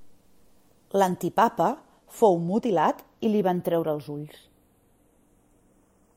L'antipapa fou mutilat i li van treure els ulls.